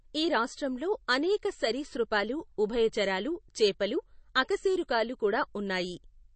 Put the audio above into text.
ఈ రాష్ట్రంలో అనేక సరీసృపాలు, ఉభయచరాలు, చేపలు, అకశేరుకాలు కూడా ఉన్నాయి.